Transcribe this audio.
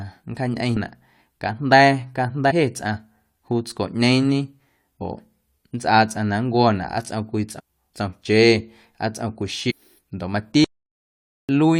nncjaañꞌeⁿ juunaꞌ cajnda̱a̱ cajnda̱a̱ nntyje tsꞌaⁿ juu tscoꞌñeeⁿñe nntsꞌaa tsꞌaⁿ na nncwo̱naꞌ aa tsꞌom cwii tsꞌom tsoche aa tsꞌom cwii xio ndoꞌ mati nluii